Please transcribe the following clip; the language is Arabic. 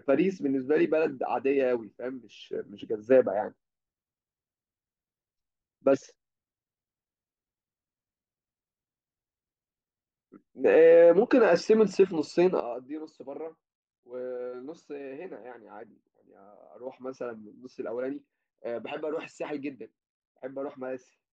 باريس بالنسبه لي بلد عاديه قوي فاهم مش مش جذابه يعني بس آه، ممكن اقسم الصيف نصين اقضيه نص بره ونص هنا يعني عادي يعني اروح مثلا النص الاولاني آه، بحب اروح الساحل جدا بحب اروح مراسي